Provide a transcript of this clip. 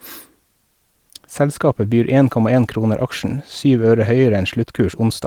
Selskapet byr 1,1 kroner aksjen, syv øre høyere enn sluttkurs